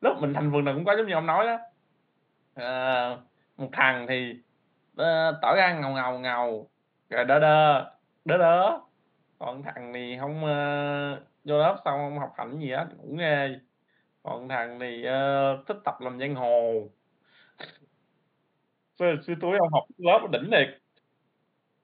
lúc mình thành vườn nào cũng có giống như ông nói đó Ờ, một thằng thì ờ, tỏ ra ngầu ngầu ngầu rồi đơ đơ đơ đớ còn thằng thì không ờ, vô lớp xong không học hành gì hết cũng ghê còn thằng thì ờ, thích tập làm giang hồ xưa, xưa túi ông học lớp đỉnh liệt